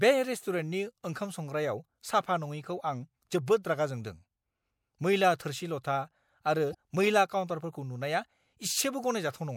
बे रेस्टुरेन्टनि ओंखाम संग्रायाव साफा नङिखौ आं जोबोद रागा जोंदों। मैला थोरसि-लथा आरो मैला काउन्टारफोरखौ नुनाया इसेबो गनायजाथाव